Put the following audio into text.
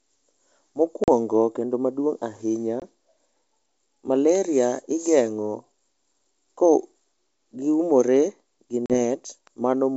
Mokuongo kendo maduong' ahinya, maleria igeng'o ko gi umore gi net mano